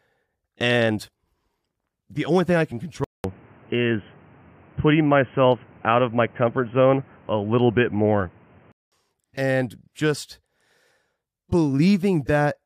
And the only thing I can control is putting myself out of my comfort zone a little bit more and just believing that